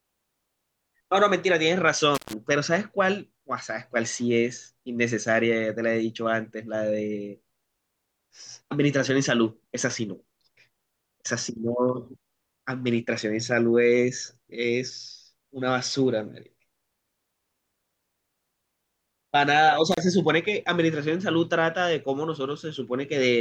Ahora, mentira, tienes razón. Pero ¿sabes cuál? Buah, ¿sabes cuál sí es innecesaria? Ya te la he dicho antes, la de administración y salud. Esa sí no. Esa sí no. Administración y salud es, es una basura, man. Para nada, o sea, se supone que administración en salud trata de cómo nosotros se supone que